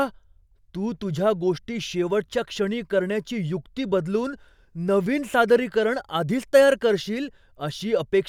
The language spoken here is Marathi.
तू तुझ्या गोष्टी शेवटच्या क्षणी करण्याची युक्ती बदलून नवीन सादरीकरण आधीच तयार करशील अशी अपेक्षा